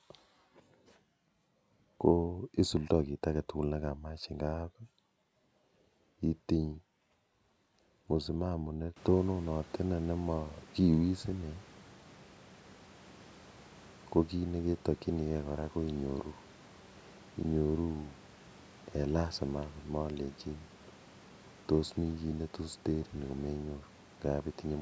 ko isudai kiit age tugul ne kamach. Ngap itinye msimamo ne tononat ine ne makiuit isine ko kiit ne ketakchini gei kora ko inyoruu. Inyoru en lasima agot malechin tos mi kii ne tos terin.